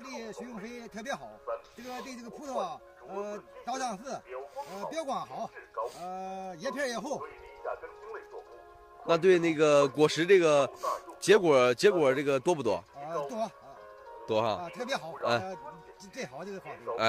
地水溶肥特别好，这个对这个葡萄，呃，长相是，呃，表光好，呃，叶片也厚。那对那个果实这个结果结果这个多不多？多多哈，特别好，哎，最好个好哎，